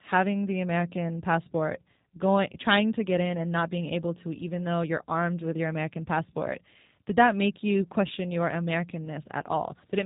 having the American passport, going trying to get in and not being able to, even though you're armed with your American passport, did that make you question your Americanness at all? Did it